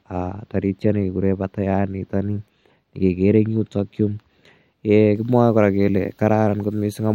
taritiani kekure patayat nitani kekere eng' yutakyu. Kimwae kora kele kararn missing'.